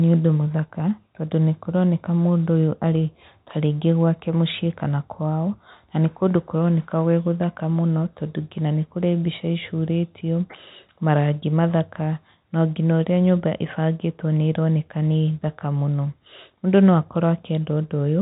nĩ ũndũ mũthaka, tondũ nĩ kũroneka mũndũ ũyũ arĩ ta rĩngĩ gwake mũciĩ kana kwao, na nĩ kũndũ kũroneka gwĩ gũthaka mũno tondũ nginya nĩ kũrĩ mbica icurĩtio, marangi mathaka, na nginya ũrĩa nyũmba ĩbangĩtwo nĩ ĩroneka nĩ thaka mũno. Mũndũ no akorwo akĩenda ũndũ ũyũ,